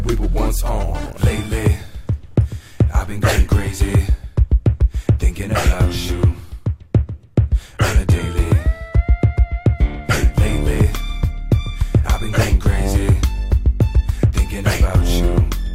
we were once on. Lately, I've been going crazy, thinking about you on a daily. Lately, I've been going crazy, thinking about you